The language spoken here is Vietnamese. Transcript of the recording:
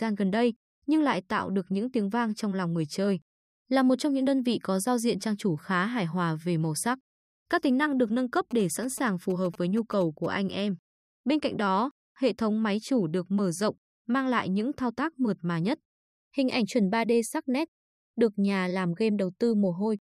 gian gần đây, nhưng lại tạo được những tiếng vang trong lòng người chơi. Là một trong những đơn vị có giao diện trang chủ khá hài hòa về màu sắc. Các tính năng được nâng cấp để sẵn sàng phù hợp với nhu cầu của anh em. Bên cạnh đó, hệ thống máy chủ được mở rộng, mang lại những thao tác mượt mà nhất. Hình ảnh chuẩn 3D sắc nét, được nhà làm game đầu tư mồ hôi,